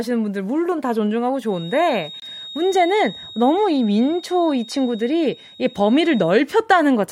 분들 물론 다 존중하고 좋은데 문제는 너무 이 민초 이 친구들이 이 범위를 넓혔다는 것